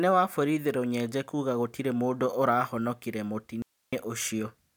wa borithi Rũnyenje kuga gũtirĩ mũndũ ũrahonokire mũtinoinĩ ũcio